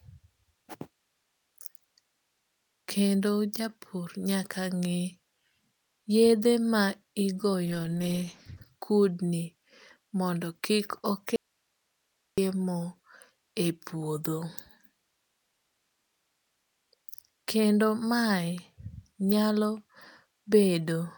Kendo japur nyaka ng'e yedhe ma igoyo ne kudni mondo kik oketh chiemo e puodho. Kendo mae nyalo bedo